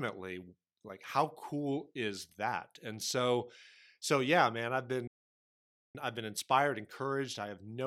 ultimately, like how cool is that? And so, so yeah, man, I've been I've been inspired, encouraged. I have no